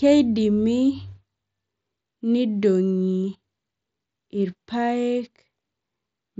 keidimi neidong'i irpayek